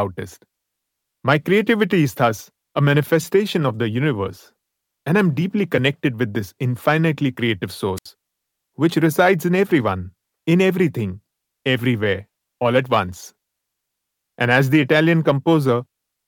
flautist. My creativity is thus a manifestation of the universe, and I'm deeply connected with this infinitely creative source, which resides in everyone, in everything, everywhere, all at once. And as the Italian composer